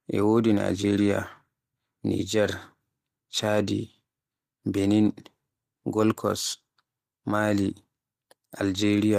e wodi Najeriya, Nijar, CHadi, Binin, Golkos, Mali, Aljeriya,